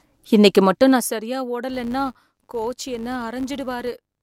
இன்னைக்கு மட்டும் நான் சரியா ஓடலைன்னா கோச் என்னை அறைஞ்சிடுவாரு.